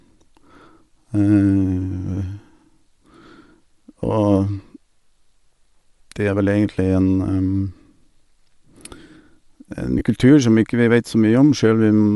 Og de er vel egentlig en en kultur som ikke vi vet så mye om selv vim